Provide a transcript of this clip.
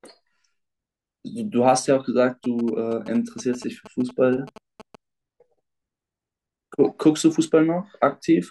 du, du hast ja auch gesagt, du äh, interessierst dich für Fußball. Gu guckst du Fußball noch aktiv